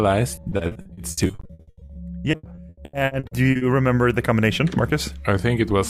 realized that it's two. Yeah. And do you remember the combination, Marcus? I think it was